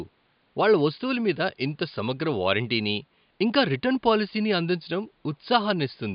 వాళ్ళ వస్తువుల మీద ఇంత సమగ్ర వారంటీని, ఇంకా రిటర్న్ పాలసీని అందించడం ఉత్సాహనిస్తుంది.